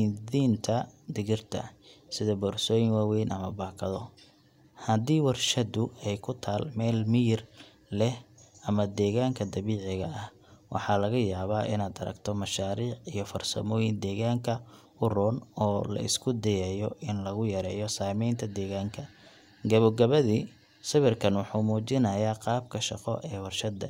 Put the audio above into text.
gaadiidinta digirta, sida boorsooyin waaweyn ama baakado. Haddii warshaddu ay ku taal meel miyir leh ama deegaanka dabiiciga ah, waxaa laga yaabaa inaad aragto mashaariic iyo farsamooyin deegaanka u roon oo la isku dayayo in lagu yareeyo saameynta deegaanka. Gebogebadii, sawirkan wuxuu muujinayaa qaabka shaqo ee warshadda